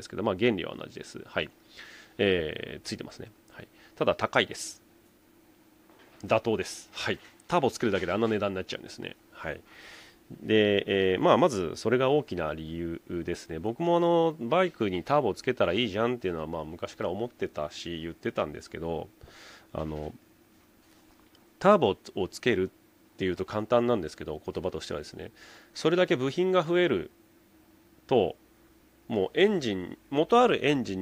すけど、まあ、原理は同じです。はい。えー、ついてますね。はい。ただ、高いです。妥当です、はい、ターボ作るだけであんな値段になっちゃうんですね。はいでえーまあ、まずそれが大きな理由ですね僕もあのバイクにターボをつけたらいいじゃんっていうのはまあ昔から思ってたし言ってたんですけどあのターボをつけるっていうと簡単なんですけど言葉としてはですねそれだけ部品が増えるともうエンジン元あるエンジン